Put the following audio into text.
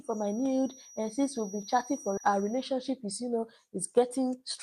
for my nude, and eh, since we've been chatting for our relationship is, you know, is getting